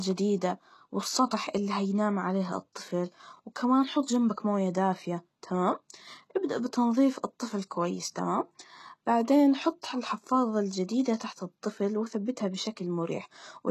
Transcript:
الجديدة, والسطح اللي هينام عليه الطفل, وكمان حط جنبك موية دافية, تمام؟ إبدأ بتنظيف الطفل كويس, تمام؟ بعدين حط ح- الحفاظة الجديدة تحت الطفل, وثبتها بشكل مريح,